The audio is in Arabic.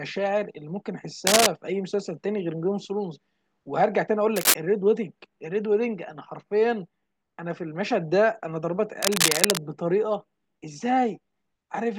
المشاعر اللي ممكن احسها في اي مسلسل تاني غير جيم اوف ثرونز وهرجع تاني اقول لك الريد ويدنج الريد ويدنج انا حرفيا انا في المشهد ده انا ضربات قلبي علت بطريقه ازاي عارف